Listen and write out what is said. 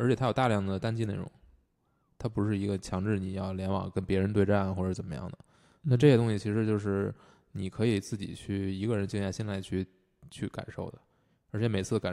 而且它有大量的单机内容，它不是一个强制你要联网跟别人对战或者怎么样的。那这些东西其实就是你可以自己去一个人静下心来去去感受的。而且每次感